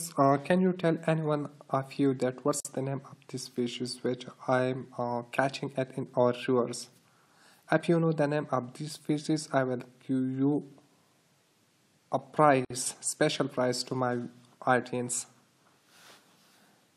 uh, can you tell anyone of you that what's the name of this species which I'm uh, catching at in our rivers? If you know the name of this species, I will give you a prize, special prize to my audience.